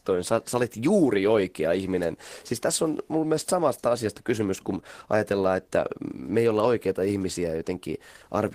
sä, sä olet juuri oikea ihminen. Siis tässä on mun mielestä samasta asiasta kysymys, kun ajatellaan, että me ei olla oikeita ihmisiä jotenkin